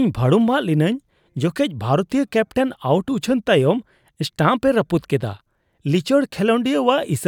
ᱤᱧ ᱵᱷᱟᱹᱲᱩᱢᱵᱟᱜ ᱞᱤᱱᱟᱹᱧ ᱡᱚᱠᱷᱮᱡ ᱵᱷᱟᱨᱚᱛᱤᱭᱟᱹ ᱠᱮᱯᱴᱮᱱ ᱟᱹᱣᱩᱴ ᱩᱪᱷᱟᱹᱱ ᱛᱟᱭᱚᱢ ᱥᱴᱟᱢᱯ ᱮ ᱨᱟᱹᱯᱩᱫ ᱠᱮᱫᱟ, ᱞᱤᱪᱟᱹᱲ ᱠᱷᱮᱞᱚᱰᱤᱭᱟᱹᱣᱟᱜ